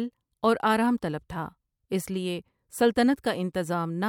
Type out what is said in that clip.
اور آرام طلب تھا اس لیے سلطنت کا انتظام نہ